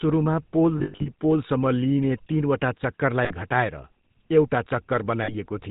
सुरुमा पोलदेखि पोलसम्म लिइने तिनवटा चक्करलाई घटाएर एउटा चक्कर बनाइएको